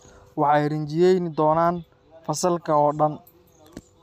Waxay rinjiyeyni doonaan fasalka oo dhan